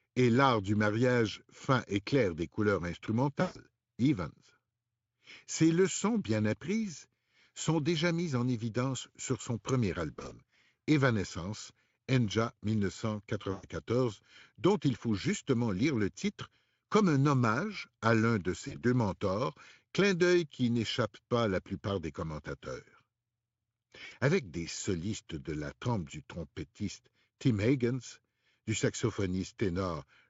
et l'art du mariage fin et clair des couleurs instrumentales, Evans. Ces leçons bien apprises sont déjà mises en évidence sur son premier album, Evanescence, Enja 1994, dont il faut justement lire le titre comme un hommage à l'un de ses deux mentors, clin d'œil qui n'échappe pas à la plupart des commentateurs. Avec des solistes de la trempe du trompettiste Tim Higgins, du saxophoniste ténor